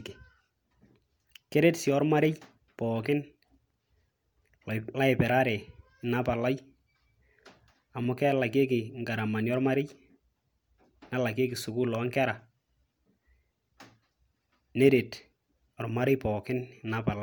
keret sii ormarei pookin laipirare ina palai amu kelakieki ingaramani ormarei nelakieki sukul onkera neret ormarei pookin ina palai.